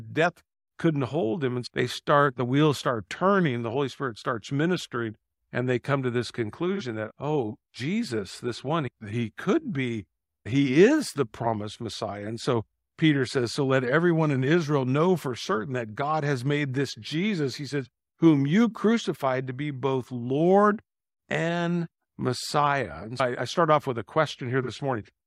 Death couldn't hold him. And they start, the wheels start turning. The Holy Spirit starts ministering and they come to this conclusion that, oh, Jesus, this one, he could be, he is the promised Messiah. And so Peter says, So let everyone in Israel know for certain that God has made this Jesus, he says, whom you crucified to be both Lord and Messiah. And so I, I start off with a question here this morning